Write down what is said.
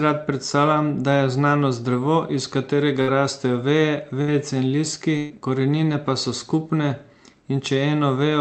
rad predstavljam, da je znanost drevo, iz katerega rastejo veje, vejice in listki, korenine pa so skupne, in če eno vejo